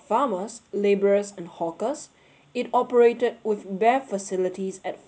farmers labourers and hawkers it operated with bare facilities at